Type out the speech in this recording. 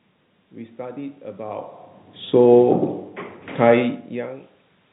we studied about Soh Kay Yang